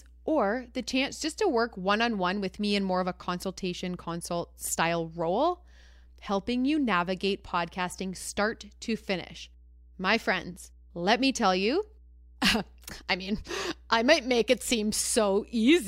or the chance just to work one on one with me in more of a consultation consult style role, helping you navigate podcasting start to finish. My friends, let me tell you, I mean, I might make it seem so easy,